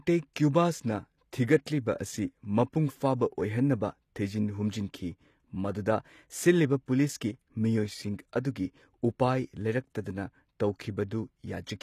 ꯑꯣꯔꯇꯦꯒ ꯀ꯭ꯌꯨꯚꯥꯁꯅ ꯊꯤꯒꯠꯂꯤꯕ ꯑꯁꯤ ꯃꯄꯨꯡꯐꯥꯕ ꯑꯣꯏꯍꯟꯅꯕ ꯊꯤꯖꯤꯟ ꯍꯨꯝꯖꯤꯟꯈꯤ꯫ ꯃꯗꯨꯗ ꯁꯤꯜꯂꯤꯕ ꯄꯨꯂꯤꯁꯀꯤ ꯃꯤꯑꯣꯢꯁꯤꯡ ꯑꯗꯨꯒꯤ ꯎꯄꯥꯢ ꯂꯩꯔꯛꯇꯗꯅ ꯇꯧꯈꯤꯕꯗꯨ ꯌꯥꯖꯈꯤ꯫